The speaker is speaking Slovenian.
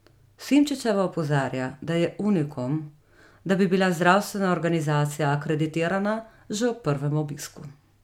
Simčičeva opozarja, da je unikum, da bi bila zdravstvena organizacija akreditirana že ob prvem obisku.